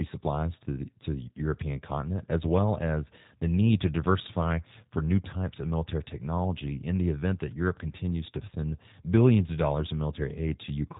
supplies to the, to the European continent, as well as the need to diversify for new types of military technology in the event that Europe continues to send billions of dollars in military aid to